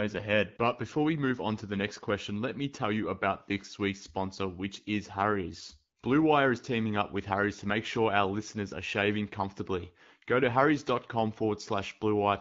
days ahead. But before we move on to the next question, let me tell you about this week's sponsor, which is Harry's. Blue Wire is teaming up with Harry's to make sure our listeners are shaving comfortably. Go to harrys.com forward slash Blue Wire